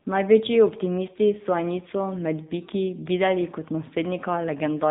Največji optimisti so enico med Biki videli kot naslednika legendarne